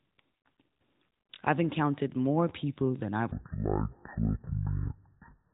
I've encountered more people than I would like to admit